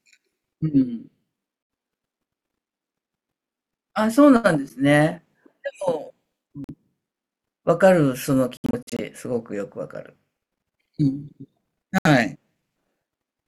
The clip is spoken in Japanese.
うん。あ、そうなんですね。でも、うんわかる、その気持ち、すごくよくわかる。うん。はい。